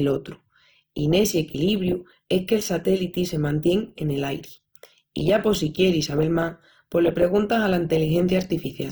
otru, i n'essi equilibriu es qu'el satéliti se mantien en el airi. I ya pos si quieris sabel más pos le preguntas ala enteligencia artificial